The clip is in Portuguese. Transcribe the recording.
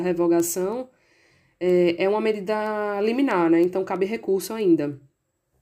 revogação, é, é uma medida liminar, né? Então cabe recurso ainda.